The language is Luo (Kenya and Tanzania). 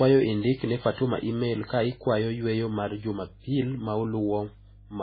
Akwayo indik ne Fatuma imel ka ikwayo yueyo mar juma pil maluwo ma.